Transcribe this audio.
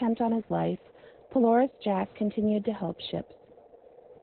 attempt on his life, Pelorus Jack continued to help ships.